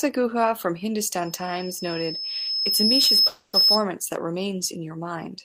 Guha from "Hindustan Times" noted "...it's Ameesha's performance that remains in your mind.